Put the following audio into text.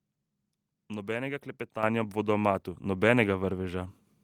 Nobenega klepetanja ob vodomatu, nobenega vrveža.